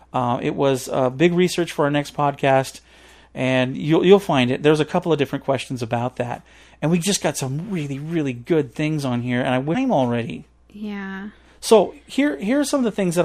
uh, it was uh, big research for our next podcast and you'll, you'll find it there's a couple of different questions about that and we just got some really really good things on here and i wish time already yeah so here here's some of the things that